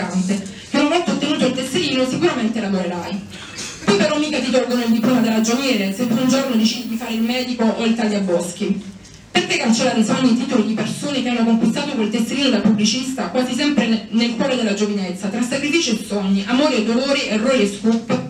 praticante, che una volta ottenuto il tesserino sicuramente lavorerai. Tu però mica ti tolgono il diploma da ragioniere se tu un giorno decidi di fare il medico o il tagliaboschi. Perché cancellare i sogni e i titoli di persone che hanno conquistato quel tesserino da pubblicista quasi sempre nel cuore della giovinezza, tra sacrifici e sogni, amori e dolori, errori e scoop?